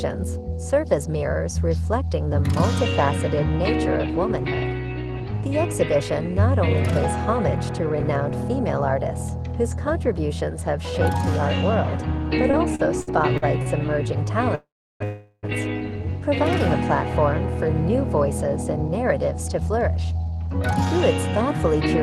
Visions serve as mirrors reflecting the multifaceted nature of womanhood. The exhibition not only pays homage to renowned female artists, whose contributions have shaped the art world, but also spotlights emerging talents, providing a platform for new voices and narratives to flourish. Through its thoughtfully